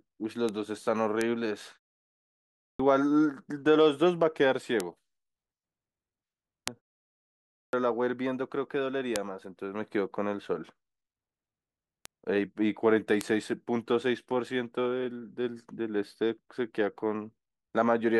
uy, los dos están horribles. Igual de los dos va a quedar ciego. Pero la agua viendo creo que dolería más, entonces me quedo con el sol. Ey, Y cuarenta y seis seis punto seis por ciento del, del, del este se queda con... La mayoría